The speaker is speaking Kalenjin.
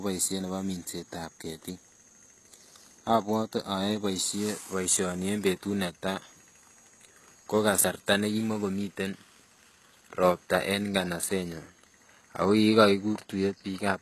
boisiet nebo minset ab ketik, abwote ayoe boisiet boisioni en betut netaa ko kasarta nekimomiten ropta en nganaset nyun ako kikokikur tuiyet biik ab